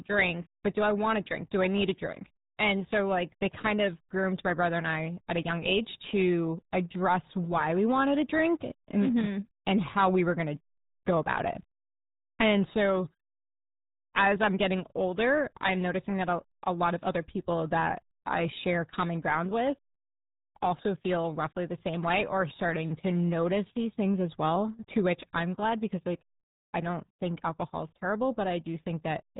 drink, but do I want a drink? Do I need a drink? And so, like, they kind of groomed my brother and I at a young age to address why we wanted a drink and mm-hmm. and how we were going to go about it. And so, as I'm getting older, I'm noticing that a, a lot of other people that I share common ground with also feel roughly the same way or starting to notice these things as well, to which I'm glad because, like, I don't think alcohol is terrible, but I do think that